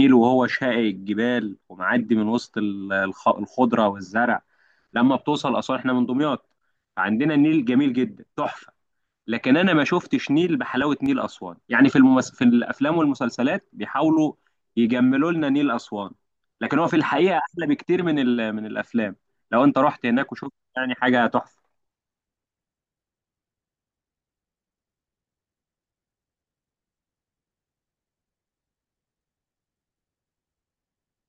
وهو شاقي الجبال ومعدي من وسط ال- الخ- الخضره والزرع لما بتوصل اسوان احنا من دمياط فعندنا النيل جميل جدا تحفه لكن انا ما شفتش نيل بحلاوه نيل اسوان يعني في الممس... في الافلام والمسلسلات بيحاولوا يجملوا لنا نيل اسوان لكن هو في الحقيقه احلى بكتير من ال... من الافلام لو انت رحت هناك وشفت يعني حاجه تحفه